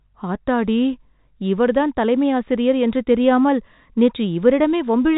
ஆத்தாடி.. இவர்தான் தலைமையாசிரியர் என்று தெரியாமல் நேற்று இவரிடமே